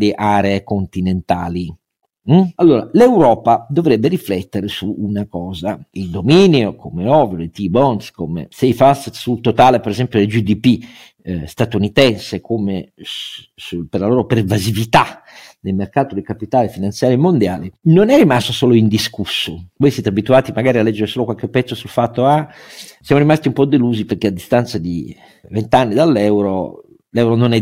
aree continentali Mm? Allora, l'Europa dovrebbe riflettere su una cosa, il dominio come ovvio, i T-bonds, come safe assets sul totale per esempio del GDP eh, statunitense, come su, per la loro pervasività nel mercato del capitale finanziario mondiale, non è rimasto solo indiscusso. Voi siete abituati magari a leggere solo qualche pezzo sul fatto A, ah, siamo rimasti un po' delusi perché a distanza di vent'anni dall'euro l'euro non è